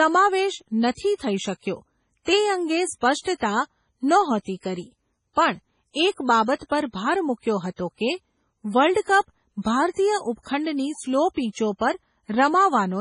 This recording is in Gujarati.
સમાવેશ નથી થઇ શક્યો, તે અંગે સ્પષ્ટતા ન્હોતી કરી, પણ એક બાબત પર ભાર મૂક્યો હતો કે, વર્લ્ડ કપ ભારતીય ઉપખંડની સ્લો પીચો પર રમાવાનો